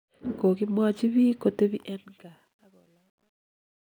kokimwochi biik kotepii en kaa akulach maskisiek